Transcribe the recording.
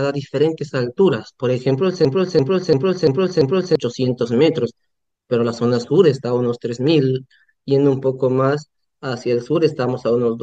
a diferentes alturas. Por ejemplo, el centro 3.800 metros, pero la zona sur está a unos 3.000. Yendo un poco más hacia el sur estamos a unos